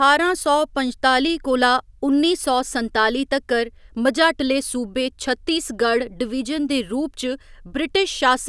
ठारां सौ पंजताली कोला उन्नी सौ संताली तक्कर मझाटले सूबे छत्तीसगढ़ डिवीजन दे रूप च ब्रिटिश शासन